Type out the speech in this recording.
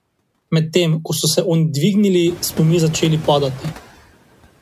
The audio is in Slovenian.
Medtem ko so se oni dvignili, smo mi začeli padati.